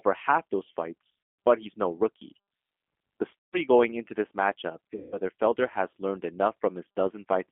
over half those fights, but he's no rookie. The story going into this matchup is whether Felder has learned enough from his dozen fights